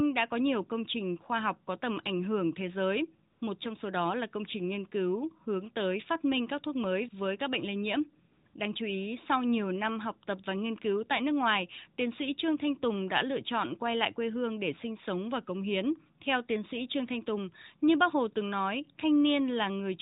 đã có nhiều công trình khoa học có tầm ảnh hưởng thế giới. Một trong số đó là công trình nghiên cứu hướng tới phát minh các thuốc mới với các bệnh lây nhiễm. Đáng chú ý, sau nhiều năm học tập và nghiên cứu tại nước ngoài, tiến sĩ Trương Thanh Tùng đã lựa chọn quay lại quê hương để sinh sống và cống hiến. Theo tiến sĩ Trương Thanh Tùng, như bác Hồ từng nói, thanh niên là người